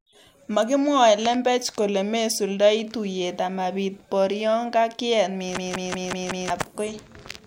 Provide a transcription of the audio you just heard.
Makimwoe lembech kole mesuldoi tuiyet amapit borionga kiet missing ainabkoi